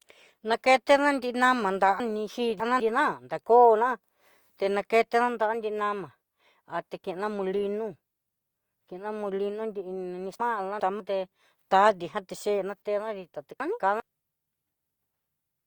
Naketena na ni nama nrá ni xhidi ná nrakóna te nakena nranri nama ate kena molino kena molino nri nistamal naté tatijan xhina, enaditati kadani.